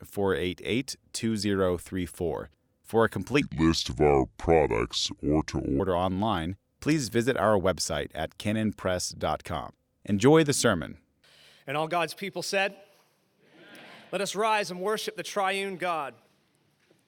488 2034. For a complete list of our products or to order online, please visit our website at canonpress.com. Enjoy the sermon. And all God's people said, Amen. Let us rise and worship the triune God.